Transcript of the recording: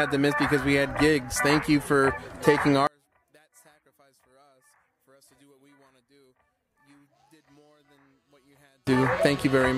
to miss because we had gigs. Thank you for taking our that sacrifice for us, for us to do what we want to do. You did more than what you had to. Thank you very